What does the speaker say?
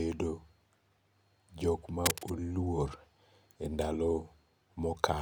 jok ma oluor e ndalo mokadho